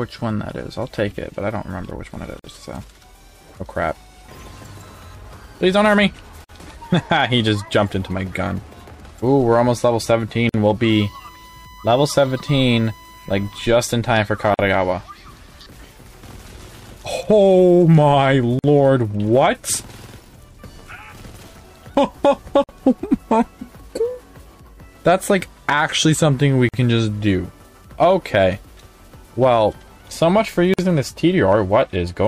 which one that is. I'll take it, but I don't remember which one it is, so. Oh, crap. Please don't hurt me. he just jumped into my gun. Ooh, we're almost level 17. We'll be level 17, like, just in time for Katagawa. Oh my lord, what? That's like actually something we can just do. Okay. Well, so much for using this TDR. What is going